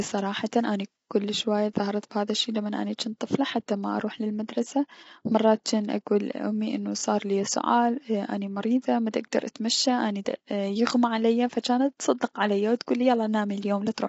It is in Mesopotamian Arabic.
صراحتا اني كلش هواية تضاهرت بهذا الشي لمن اني جنت طفلة حتى ما اروح للمدرسة، مرات جنت اكول لأمي انو صار ليا سعال اي- اني مريضة مدا اكدر اتمشى اني د يغمى عليه فأمي جانت تصدكني و تكلي يلا لتروحين اليوم